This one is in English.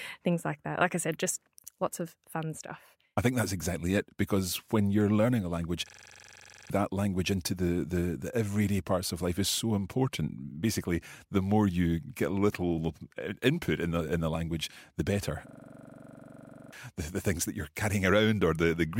things like that. Like I said, just lots of fun stuff. I think that's exactly it because when you're learning a language, that language into the, the, the, everyday parts of life is so important. Basically, the more you get little input in the, in the language, the better. the, the things that you're carrying around or the, the